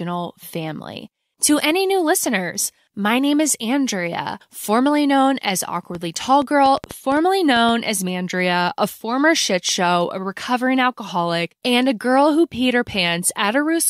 family. To any new listeners, my name is Andrea, formerly known as Awkwardly Tall Girl, formerly known as Mandria, a former shit show, a recovering alcoholic, and a girl who Peter Pan's pants at a Roos